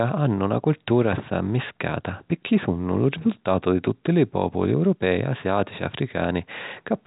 hannu na cultura assai mmiscata picchì sunnu lu risultatu di tutti li pòpuli europèi, asiàtici, africani, ca pi